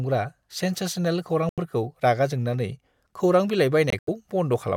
खालामग्रा सेनसेसनेल खौरांफोरखौ‌ रागा जोंनानै खौरां बिलाइ बायनायखौ बन्द'